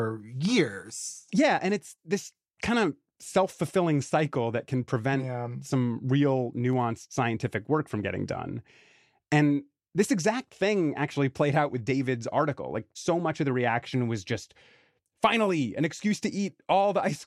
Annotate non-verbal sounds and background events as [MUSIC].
years. Yeah, and it's this kind of self-fulfilling cycle that can prevent yeah. some real nuanced scientific work from getting done. And this exact thing actually played out with David's article. Like so much of the reaction was just finally an excuse to eat all the [LAUGHS] ice